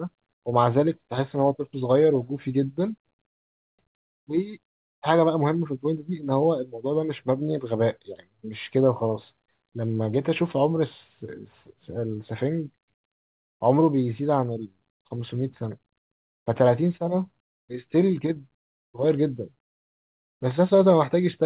سنة ومع ذلك تحس إن هو طفل صغير وجوفي جدا وحاجة بقى مهمة في البوينت دي إن هو الموضوع ده مش مبني بغباء يعني مش كده وخلاص لما جيت أشوف عمر الس... الس... السفنج عمره بيزيد عن ال 500 سنة ف 30 سنة ستيل كده صغير جدا بس في نفس الوقت هو محتاج يشتغل